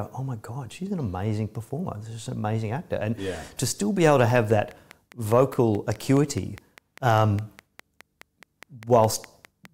of go, oh my God, she's an amazing performer. She's an amazing actor. And yeah. to still be able to have that vocal acuity um, whilst